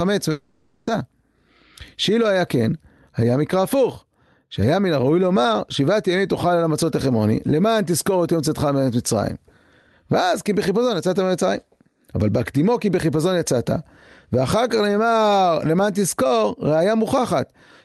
חמץ המצה. שאילו לא היה כן, היה מקרא הפוך, שהיה מן הראוי לומר, שבעת ימים תאכל על המצות החמוני, למען תזכור את יום צאתך מארץ מצרים. ואז כי בחיפזון יצאת ממצרים. אבל בהקדימו כי בחיפזון יצאת, ואחר כך נאמר למען תזכור, ראיה מוכחת,